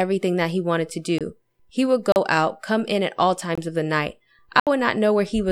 everything that he wanted to do. He would go out, come in at all times of the night. I would not know where he was